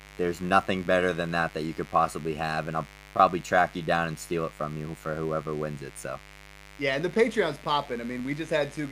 There's nothing better than that that you could possibly have. And I'll probably track you down and steal it from you for whoever wins it. So yeah, and the Patreon's popping. I mean, we just had two